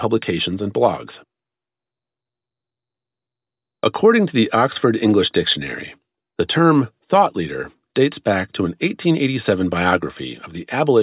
publications and blogs. According to the Oxford English Dictionary, the term thought leader dates back to an 1887 biography of the